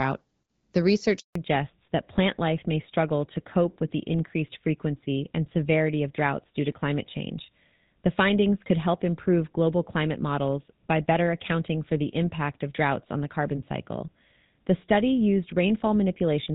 drought. The research suggests that plant life may struggle to cope with the increased frequency and severity of droughts due to climate change. The findings could help improve global climate models by better accounting for the impact of droughts on the carbon cycle. The study used rainfall manipulation